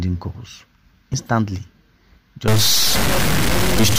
calls instantly just switch